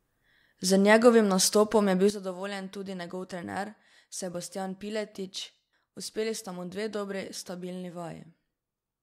Z njegovim nastopom je bil zadovoljen tudi njegov trener Sebastijan Piletič: 'Uspeli sta mu dve dobri, stabilni vaji.